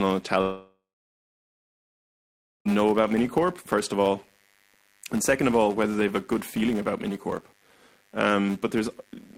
intelligence know about Minicorp, first of all, and second of all, whether they have a good feeling about Minicorp. Um, but there's